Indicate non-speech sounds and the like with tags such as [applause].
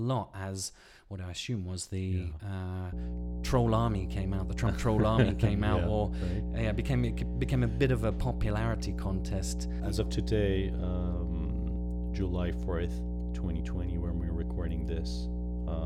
lot as what I assume was the yeah. uh, troll army came out. The Trump troll army [laughs] came out, yeah, or right. yeah, became it became a bit of a popularity contest. As of today, um, July fourth, twenty twenty, when we were recording this,